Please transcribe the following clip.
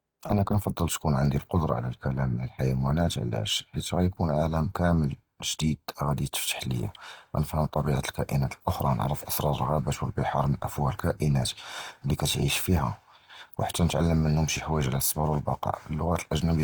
אָנָא קִנְפַצֵל תְּקוּן עַנְדִי הַקֻּדְרָה עַל הַכְּלֵם מַעַ הַחַיַוַאנַאת, עַלַאש? חִית גִיר קוֹל עָלַם קַאמֶל גְּדִיד גַּאדִי יִתְפַתַח לִיָּא, גִנְפְהַם טַבִיעַת הַקָּאִינַאת הָאַחְרָה, נַעְרַף אֻסְרַאר הַגְּ'אבָּאת וְהַבַּחַאר מִן אַפוּא הַקָּאִינַאת לִי קִתְעַיש פִיהָ, וְחַתַּּא נִתְעַלַּם מִןְהוּם שִי חַוַאיְג עַל הַצַּבְּר וְהַבִּקָּאא, הַלּוּגוֹת הַאִזְ'נִיבִיָּה